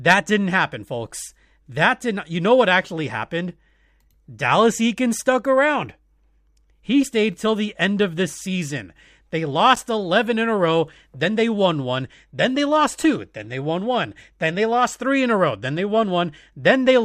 That didn't happen, folks. That did not. You know what actually happened? Dallas Eakin stuck around. He stayed till the end of the season. They lost 11 in a row, then they won one, then they lost two, then they won one, then they lost three in a row, then they won one, then they